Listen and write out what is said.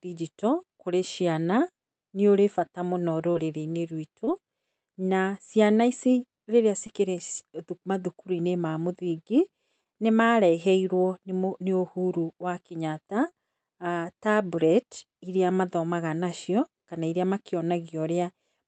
ndinjito, kũrĩ ciana, nĩ ũrĩ bata mũno rũrĩrĩ-inĩ rwitũ, na ciana ici rĩrĩa cikĩrĩ mathukuru-inĩ ma mũthingi, nĩ mareheirwo nĩ Ũhuru wa Kenyatta tablet irĩa mathomaga nacio kana irĩa makĩonagio ũrĩa